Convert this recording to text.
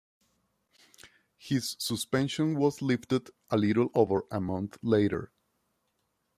His suspension was lifted a little over a month later.